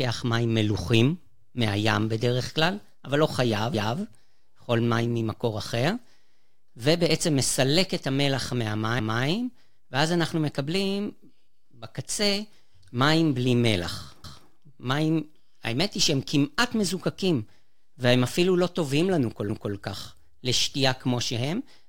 מים מלוכים מהים בדרך כלל, אבל לא חייב, יכול מים ממקור אחר, ובעצם מסלק את המלח מהמים, ואז אנחנו מקבלים בקצה מים בלי מלח. מים, האמת היא שהם כמעט מזוקקים, והם אפילו לא טובים לנו כל כך לשתייה כמו שהם.